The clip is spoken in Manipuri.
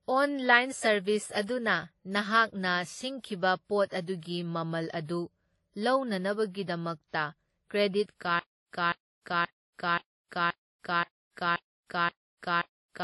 ꯑꯣꯟꯂꯥꯏꯟ ꯁꯔꯚꯤꯁ ꯑꯗꯨꯅ ꯅꯍꯥꯛꯅ ꯁꯤꯡꯈꯤꯕ ꯄꯣꯠ ꯑꯗꯨꯒꯤ ꯃꯃꯜ ꯑꯗꯨ ꯂꯧꯅꯅꯕꯒꯤꯗꯃꯛꯇ ꯀ꯭ꯔꯦꯗꯤꯠ ꯀꯥꯔꯗ